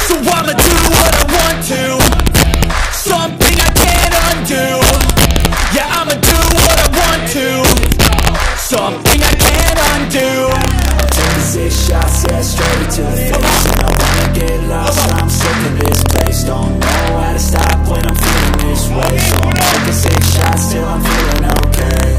to Something I can't undo Yeah, I'ma do what I want to Something I can't undo I'm taking six shots, yeah, straight to the face And I wanna get lost, I'm sick of this place Don't know how to stop when I'm feeling this way So I'm taking six shots till I'm feeling okay